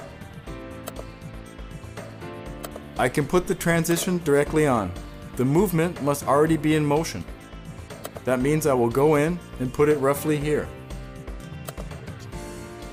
I can put the transition directly on. The movement must already be in motion. That means I will go in and put it roughly here.